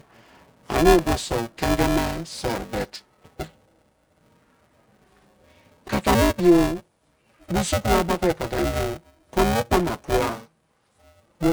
anermeboso kenge me soi but ikata me bio bu su̱ku̱ wa baku̱e be̱ i̱kata me bio koniye kpoma kura-a bu